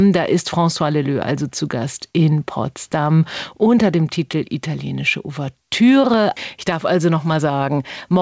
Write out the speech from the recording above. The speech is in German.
Da ist François Leleu also zu Gast in Potsdam unter dem Titel Italienische Ouvertüre. Ich darf also nochmal sagen,